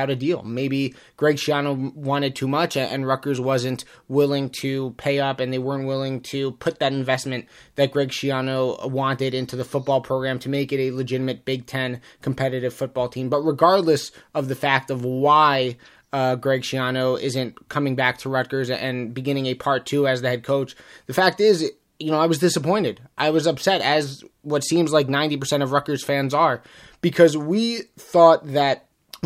out a deal. Maybe Greg Schiano wanted too much and Rutgers wasn't willing to pay up and they weren't willing to put that investment that Greg Schiano wanted into the football program to make it a legitimate Big Ten competitive football team. But regardless of the fact of why uh, Greg Schiano isn't coming back to Rutgers and beginning a part two as the head coach. The fact is, you know, I was disappointed. I was upset, as what seems like 90% of Rutgers fans are, because we thought that